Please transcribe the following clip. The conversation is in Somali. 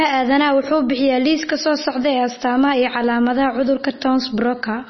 Aadanaha wuxuu bixiyaa liiska soo socda ee astamaha iyo calaamadaha cudurka Townes Brocka.